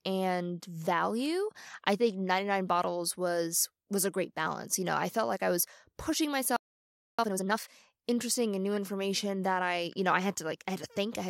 and value, I think 99 bottles was was a great balance. You know, I felt like I was pushing myself and it was enough interesting and new information that I, you know, I had to like, I had to think, I had